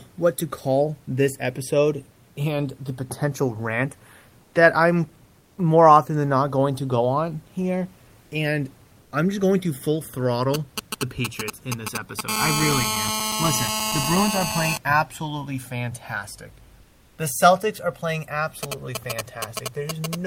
what to call this episode and the potential rant that I'm more often than not going to go on here. And I'm just going to full throttle the Patriots in this episode. I really am. Listen, the Bruins are playing absolutely fantastic. The Celtics are playing absolutely fantastic. There's no